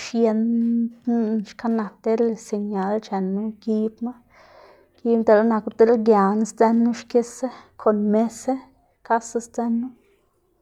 xiendná xka nak tele señal chenu kibma dele naku diꞌl gia nak sdzënu xkisa, kon mesa xkasa sdzënu.